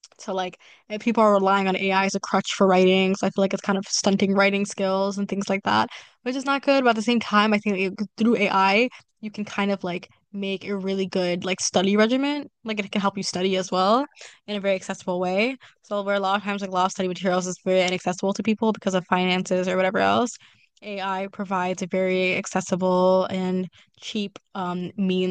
So like if people are relying on AI as a crutch for writing, so I feel like it's kind of stunting writing skills and things like that, which is not good. But at the same time, I think like, through AI, you can kind of like make a really good like study regimen. Like it can help you study as well in a very accessible way. So where a lot of times like a lot of study materials is very inaccessible to people because of finances or whatever else. AI provides a very accessible and cheap um, means